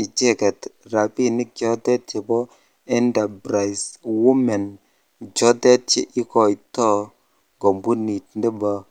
icheket rapinik chotet chepo enterprise women chotet cheikoito kompunit nepo